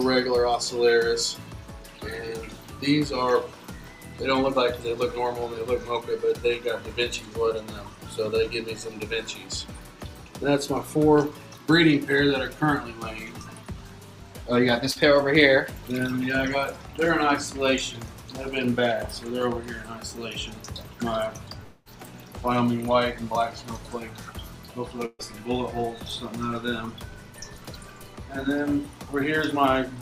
regular ocellaris, and these are they don't look like they look normal and they look mocha, but they got Da Vinci blood in them. So they give me some Da Vinci's. That's my four breeding pair that are currently laying. Oh, you got this pair over here. Then yeah, I got they're in isolation. They've been bad, so they're over here in isolation. My Wyoming white and black snowflake. Hopefully I get some bullet holes or something out of them. And then over here is my